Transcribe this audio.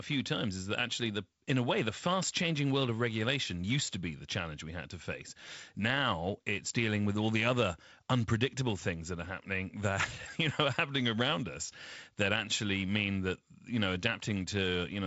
a few times is that actually the in a way, the fast changing world of regulation used to be the challenge we had to face. Now it's dealing with all the other unpredictable things that are happening that you know are happening around us that actually mean that you know adapting to you know